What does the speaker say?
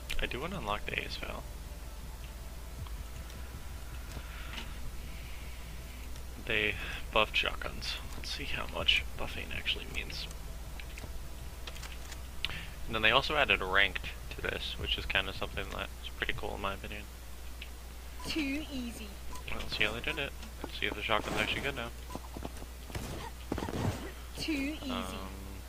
I do want to unlock the ASVAL. They buffed shotguns. Let's see how much buffing actually means. And then they also added ranked to this, which is kind of something that's pretty cool in my opinion. Too easy. Well, let's see how they did it. Let's see if the shotgun's actually good now. Too easy. Um,